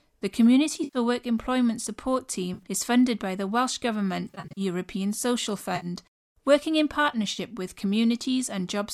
The Communities for Work Employment Support Team is funded by the Welsh Government and the European Social Fund, working in partnership with Communities and Job